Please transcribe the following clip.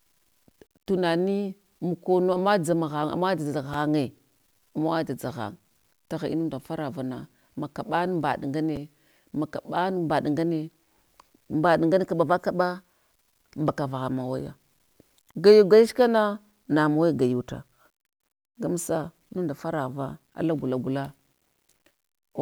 Tunani mukono, amadzama ghan, amawa dzadzathanye, amawa dzadza ghan, taghan inunda faravana, makaɓan mbaɗ ngane makaban mbaɗ ngane, mɓaɗ ngane kaɓava kaɓa mbakava mawaya, gwayugwa yach kana namuwe gwayuta, gamsa inunda farava ala gula gula awa